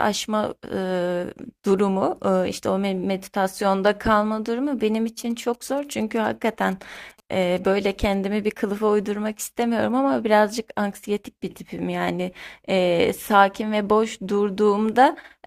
aşma e, durumu, e, işte o me- meditasyonda kalma durumu benim için çok zor. Çünkü hakikaten e, böyle kendimi bir kılıfa uydurmak istemiyorum ama birazcık anksiyetik bir tipim. Yani e, sakin ve boş durduğumda